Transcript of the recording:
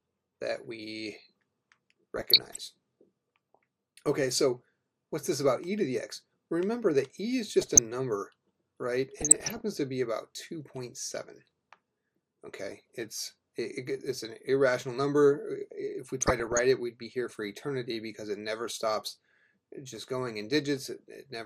that we recognize. Okay, so what's this about e to the x? Remember that e is just a number, right? And it happens to be about 2.7. Okay, it's it, it, it's an irrational number. If we try to write it, we'd be here for eternity because it never stops just going in digits. It, it